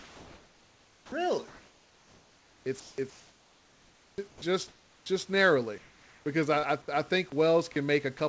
can do. Really? It's it's just just narrowly because I, I I think Wells can make a couple